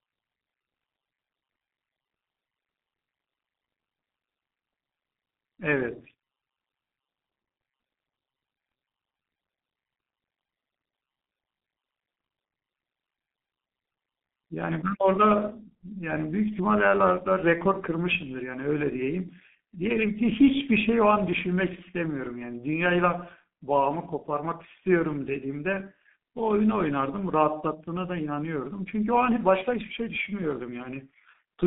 Evet. Yani ben orada yani büyük ihtimal herhalde rekor kırmışımdır yani öyle diyeyim. Diyelim ki hiçbir şey o an düşünmek istemiyorum yani dünyayla bağımı koparmak istiyorum dediğimde o oyunu oynardım. Rahatlattığına da inanıyordum. Çünkü o an başka hiçbir şey düşünmüyordum yani.